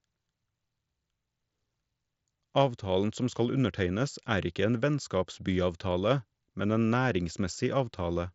Avtalen som skal undertegnes er ikke en vennskapsbyavtale, men en næringsmessig avtale.